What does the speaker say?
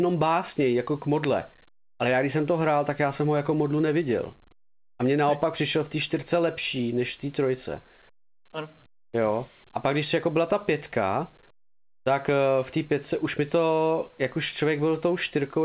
jednom básně jako k modle. Ale já když jsem to hrál, tak já jsem ho jako modlu neviděl. A mě naopak přišel v té čtyřce lepší, než v té trojce. Ano. Jo. A pak když jako byla ta pětka, tak eh, v té pětce už mi to, jak už člověk byl tou čtyřkou,